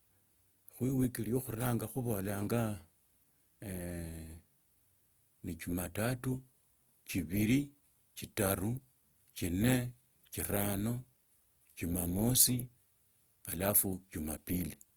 Khuwiki bio khuranga khubolanga ere ni jumatatu chibili chitaru chinne. chirono. chumamosi. halaru jumapili.